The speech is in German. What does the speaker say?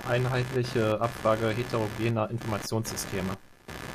einheitliche Abfrage heterogener Informationssysteme.